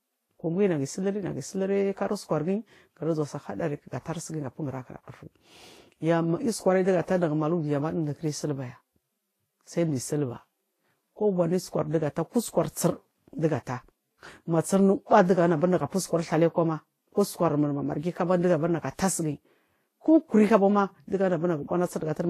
kumginyi nagu isitre nag u a sileri khari usu kwargin gara zamsi hadari gatar sugin ya isukwar diga tu nagu mida ivuya ban dundu kira siilbu ya san du’a silba kowani usukwar digu ata buwa digu anuur na gubu usu kwar usale akwa ko usukwar ma margi diga anubur nagu ata sugin ko ukuri kubanmudi gu annu bur nagu ata